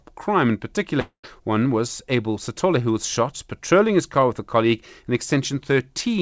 crime. In particular, one was Abel Satole, who was shot patrolling his car with a colleague in Extension 13